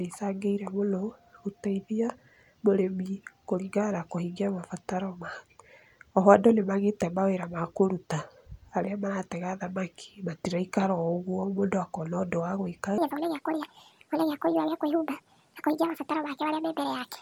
nĩ icangĩire mũno gũteithia mũrĩmi kũringana na kũhingia mabataro make. O ho andũ nĩ maagĩte mawĩra ma kũruta, arĩa maratega thamaki matiraikara o ũguo, mũndũ akona ũndũ wa gwĩka nĩ getha one gĩa kũrĩa, one gĩa kũnyua, gĩa kwĩhumba, akahingia mabataro make marĩa me mbere yake.